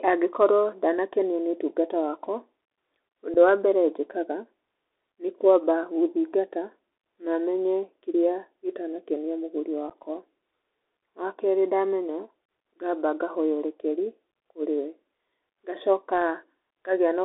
angĩkorwo ndanakenio nĩ ũtungata wakwa, ũndũ wa mbere njĩkaga, nĩ kwamba gũthingata na menye kĩrĩa gĩtanakenia mũgũri wakwa. Wa kerĩ ndamenya, ngamba ngahoya ũrekeri kũrĩ we. Ngacoka ngagĩa na